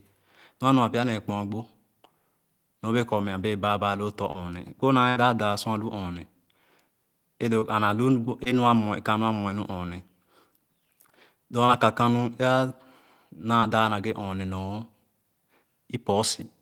nu anua. Pyanee Kpoa gbo nɔɔ be kor mɛ a baa baa loo ɔ̄ nɔɔne gbo naa daa su a lu nɔɔne a lu kana a mye nu nɔɔne dorna kakama ee a naa daa nɔɔne nor ipɔɔsi